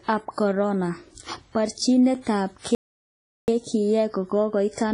tab corona:Borchinetabge kinya ko kikoit